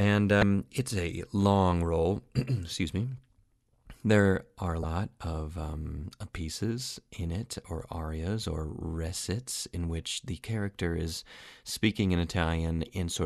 and um, it's a long role. excuse me. There are a lot of um, uh, pieces in it, or arias, or recits, in which the character is speaking in Italian in sort